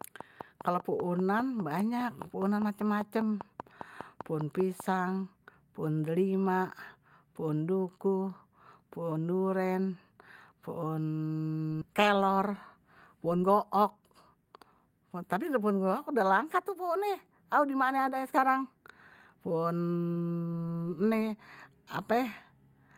Kalo poonan banyak, poonan macem macem, poon pisang, pooh delima, poon duku, poon duren. poon kelor, poon gohok. tapi pohon gohok udah langka tuh pohonye. au dimane adanye sekarang, poon nin ape